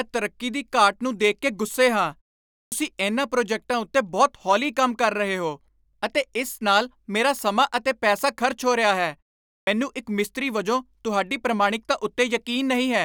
ਤਰੱਕੀ ਦੀ ਘਾਟ ਨੂੰ ਦੇਖ ਕੇ ਗੁੱਸੇ ਹਾਂ। ਤੁਸੀਂ ਇਨ੍ਹਾਂ ਪ੍ਰੋਜੈਕਟਾਂ ਉੱਤੇ ਬਹੁਤ ਹੌਲੀ ਕੰਮ ਕਰ ਰਹੇ ਹੋ ਅਤੇ ਇਸ ਨਾਲ ਮੇਰਾ ਸਮਾਂ ਅਤੇ ਪੈਸਾ ਖਰਚ ਹੋ ਰਿਹਾ ਹੈ, ਮੈਨੂੰ ਇੱਕ ਮਿਸਤਰੀ ਵਜੋਂ ਤੁਹਾਡੀ ਪ੍ਰਮਾਣਿਕਤਾ ਉੱਤੇ ਯਕੀਨ ਨਹੀਂ ਹੈ।